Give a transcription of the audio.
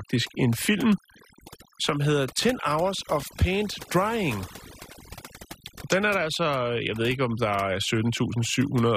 faktisk en film, som hedder 10 Hours of Paint Drying. Og den er der altså, jeg ved ikke om der er